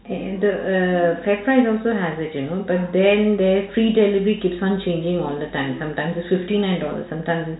and the err fairprice also has it you know but then their free delivery keeps on changing all the time sometimes it's fifty nine dollars sometimes it's